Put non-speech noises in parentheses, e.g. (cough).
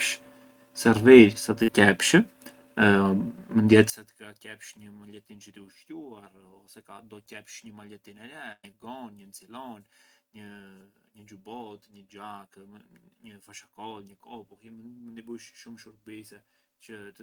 servir sa të qepsh, (hesitation) mënd jetë se ka qepsh një maljetin çë ju shquarrë o se do qepsh një maljetin e re, një gonë, një ncilonë, një xhubot, një xhakë, një fashakol, një kopull, mënd i bush shumë shurbise çë të